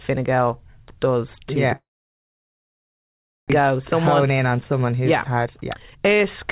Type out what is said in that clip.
Fine Gael does to yeah. the go someone hone in on someone who's yeah. had yeah. It